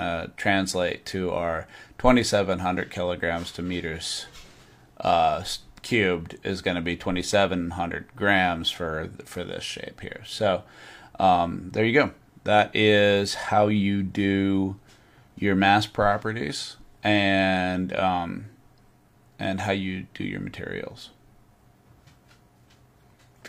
to translate to our 2,700 kilograms to meters uh, cubed is going to be 2,700 grams for, for this shape here. So um, there you go. That is how you do your mass properties and um, and how you do your materials